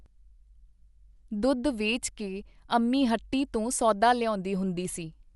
ਦੁੱਧ ਵੇਚ ਕੇ ਅੰਮੀ ਹੱਟੀ ਤੋਂ ਸੌਦਾ ਲਿਆਉਂਦੀ ਹੁੰਦੀ ਸੀ.